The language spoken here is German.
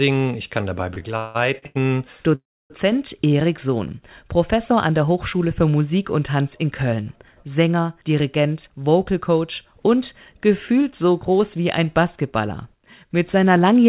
ich kann dabei begleiten. Dozent Erik Sohn, Professor an der Hochschule für Musik und Tanz in Köln. Sänger, Dirigent, Vocal Coach und gefühlt so groß wie ein Basketballer. Mit seiner langjährigen